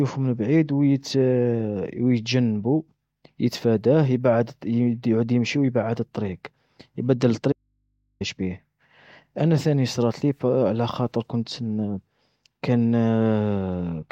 يشوفو من بعيد و يت يتجنبو، يتفاداه يبعد يعود يمشي ويبعد الطريق، يبدل الطريق يتلاقاش بيه. أنا ثاني صراتلي با علاخاطر كنت كان